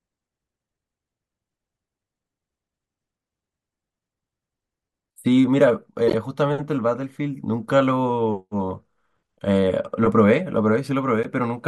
Sí, mira, eh, justamente el Battlefield nunca lo eh, lo probé, lo probé, sí lo probé, pero nunca